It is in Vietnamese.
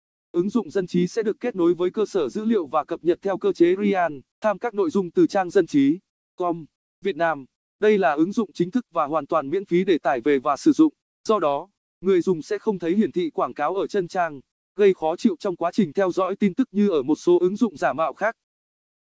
ứng dụng dân trí sẽ được kết nối với cơ sở dữ liệu và cập nhật theo cơ chế real tham các nội dung từ trang dân trí, com, Việt Nam. Đây là ứng dụng chính thức và hoàn toàn miễn phí để tải về và sử dụng. Do đó, người dùng sẽ không thấy hiển thị quảng cáo ở chân trang, gây khó chịu trong quá trình theo dõi tin tức như ở một số ứng dụng giả mạo khác.